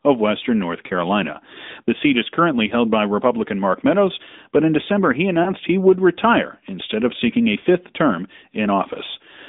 of western North Carolina. The seat is currently held by Republican Mark Meadows, but in December he announced he would retire instead of seeking a fifth term in office.